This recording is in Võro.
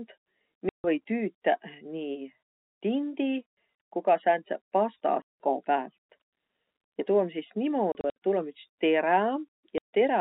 või tüütäq nii tindi ku ka sääntse pastasego päält. Ja tuu om sis niimoodu, et tuul om üts terä ja terä